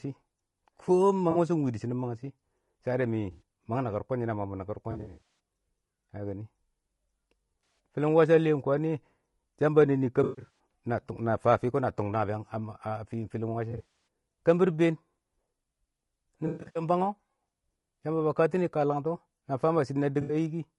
shɪ,kɔ mang wʊshʊ kɔ, ɪng wɪ dɪ shɪdɔn mangshɪ, shadɛ mɪ mang nakɪr kɔnshɪn nɛ. Fɪlɪn wash a lɛm kwaan nɪyɛ, yamba a nɛɛn nɪ kəmbir, na fɪ kɔn na tʊng nabɪyang ngɛ, afɪɪn fɪlɪn wash shɛ, kəmbir ɪng been, nɪ fɛtɪrɛng bang wɔ, Yamba ba katɪnɪ ka langtɔ, na fafam shɪdɔ na dɪk nɪ